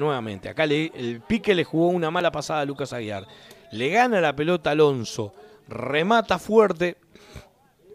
nuevamente, acá el pique le jugó una mala pasada a Lucas Aguiar. Le gana la pelota Alonso, remata fuerte